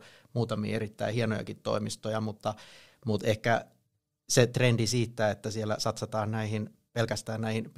muutamia erittäin hienojakin toimistoja, mutta, mutta ehkä se trendi siitä, että siellä satsataan näihin pelkästään näihin